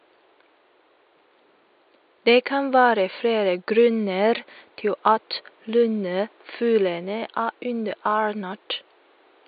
- Det kan være flere grunner til at lundefuglene er underernært.